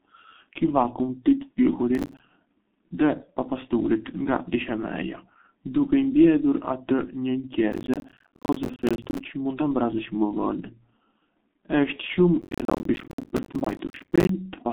Ky vakum thith pluhurin dhe papastërtitë nga dyshemeja, duke i mbledhur ato në një qese ose filtër që mund ta zbrazësh më vonë. Është shumë e dobishme për të mbajtur shtëpinë të